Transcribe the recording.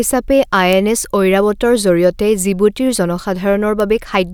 হিচাপে আইএনএছ ঐৰাৱতৰ জৰিয়তে জিবুতিৰ জনসাধাৰণৰ বাবে খাদ্য